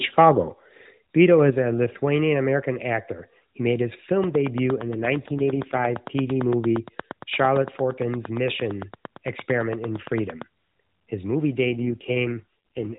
Chicago. Vito is a Lithuanian American actor. He made his film debut in the 1985 TV movie Charlotte Forten's Mission Experiment in Freedom. His movie debut came in